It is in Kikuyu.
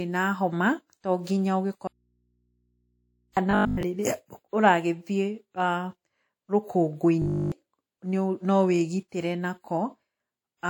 na homa, to nginya ũgĩkorwo kana ona rĩrĩa ũragĩthiĩ rũkũngũ-inĩ no wĩgitĩre nako